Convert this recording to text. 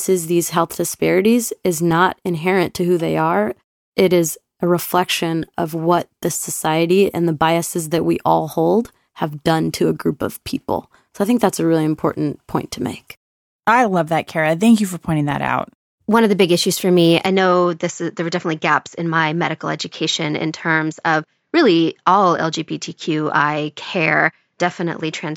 these health disparities is not inherent to who they are. It is a reflection of what the society and the biases that we all hold have done to a group of people. So I think that's a really important point to make. I love that, Kara. Thank you for pointing that out. One of the big issues for me, I know this is, there were definitely gaps in my medical education in terms of really all LGBTQI care definitely